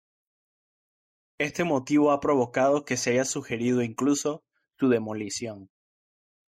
Este motivo ha provocado que se haya sugerido incluso, su demolición.